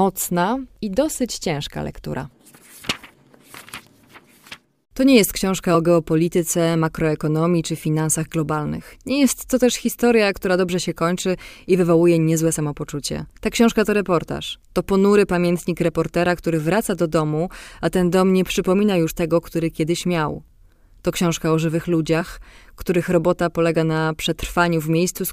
mocna i dosyć ciężka lektura. To nie jest książka o geopolityce, makroekonomii czy finansach globalnych. Nie jest to też historia, która dobrze się kończy i wywołuje niezłe samopoczucie. Ta książka to reportaż. To ponury pamiętnik reportera, który wraca do domu, a ten dom nie przypomina już tego, który kiedyś miał. To książka o żywych ludziach, których robota polega na przetrwaniu w miejscu, z